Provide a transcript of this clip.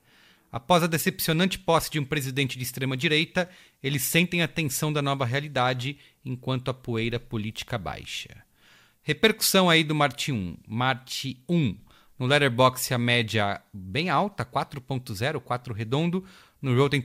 Após a decepcionante posse de um presidente de extrema-direita, eles sentem a tensão da nova realidade enquanto a poeira política baixa. Repercussão aí do Marte 1. Marte 1. No Letterboxd a média bem alta, 4.0, 4 redondo, no Rotten